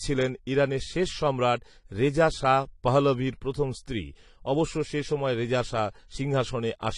ছিলেন ইরানের শেষ সম্রাট রেজা শাহ পাহলভীর প্রথম স্ত্রী, অবশ্য সে সময় রেজা শাহ সিংহাসনে